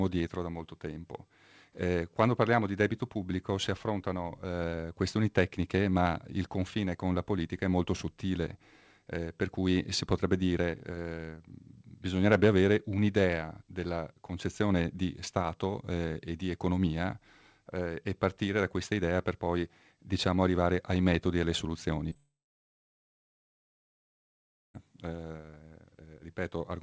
dietro da molto tempo. Eh, quando parliamo di debito pubblico si affrontano eh, questioni tecniche, ma il confine con la politica è molto sottile, eh, per cui si potrebbe dire che eh, bisognerebbe avere un'idea della concezione di Stato eh, e di economia e partire da questa idea per poi diciamo, arrivare ai metodi e alle soluzioni. eh, eh, ripeto,